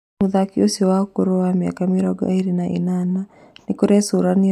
Mũthaki ũcio wa ũkũrũ wa mĩaka mĩrongo ĩrĩ na ĩnana nĩkũrecũranio